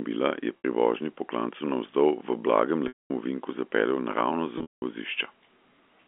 je pri vožnji po klancu navzdol v blagem ovinku zapeljal naravnost zunaj vozišča.